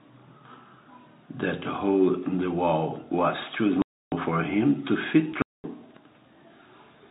That hole in the wall was too small for him to fit through.